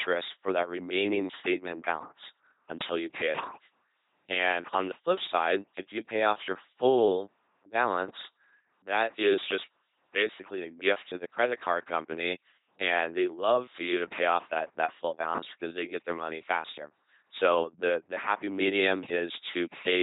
interest for that remaining statement balance until you pay it off. And on the flip side, if you pay off your full balance, that is just basically a gift to the credit card company. And they love for you to pay off that, that full balance because they get their money faster. So the, the happy medium is to pay